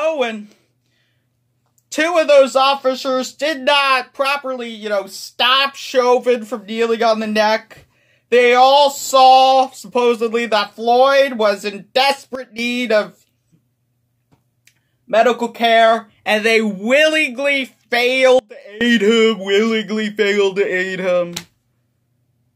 and Two of those officers did not properly, you know, stop Chauvin from kneeling on the neck. They all saw, supposedly, that Floyd was in desperate need of medical care, and they willingly failed to aid him, willingly failed to aid him.